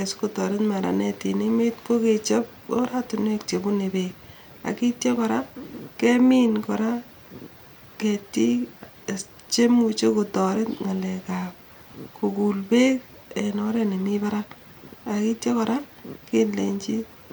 sikotoret maranet en emet kokechop oratinwek chebunei beek ak itia kora kemin kora ketik chemuche kotoret ngalekab kokul beek en oret nemi barak ak itia kora kelenchi